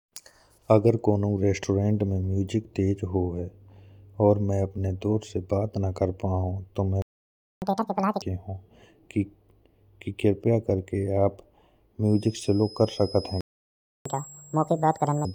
अगर कोणउ रेस्टोरेंट में म्यूजिक तेज होहे और मइ अपने दोस्त से बात ना कर पाओ तो मइ वेटर के बुला के कहो। कि कृपया करके आप म्यूजिक स्लो कर सकत हैं। क्या मोखे बात करण में